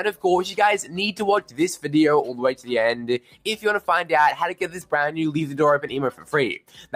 of course, you guys need to watch this video all the way to the end if you want to find out how to get this brand new leave the door open emote for free.